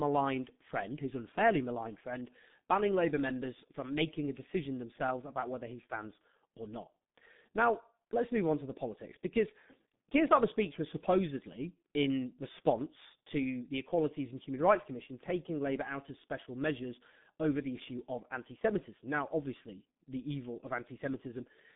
maligned friend, his unfairly maligned friend, banning Labour members from making a decision themselves about whether he stands or not. Now, let's move on to the politics because Keir Starmer's speech was supposedly in response to the Equalities and Human Rights Commission taking Labour out of special measures over the issue of anti Semitism. Now, obviously, the evil of anti Semitism